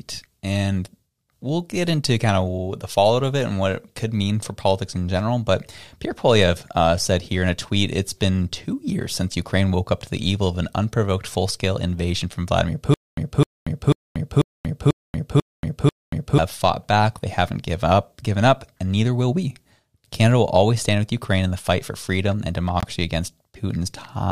and we'll get into kind of the fallout of it and what it could mean for politics in general. But Pierre Poilievre uh, said here in a tweet, "It's been two years since Ukraine woke up to the evil of an unprovoked full-scale invasion from Vladimir Putin." have fought back. They haven't give up, given up, and neither will we. Canada will always stand with Ukraine in the fight for freedom and democracy against Putin's